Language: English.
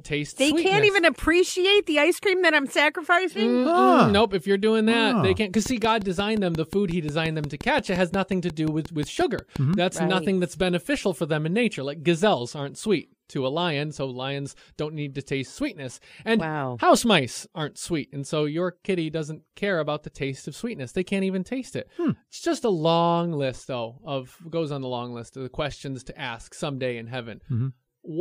taste They sweetness. can't even appreciate the ice cream that I'm sacrificing. Nope. If you're doing that, they can't. Because, see, God designed them, the food He designed them to catch, it has nothing to do with, with sugar. Mm-hmm. That's right. nothing that's beneficial for them in nature. Like gazelles aren't sweet to a lion, so lions don't need to taste sweetness. And wow. house mice aren't sweet, and so your kitty doesn't care about the taste of sweetness. They can't even taste it. Hmm. It's just a long list, though, of goes on the long list of the questions to ask someday in heaven. Mm-hmm.